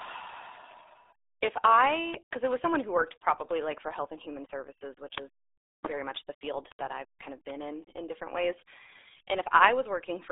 if I, because it was someone who worked probably like for health and human services, which is very much the field that I've kind of been in in different ways. And if I was working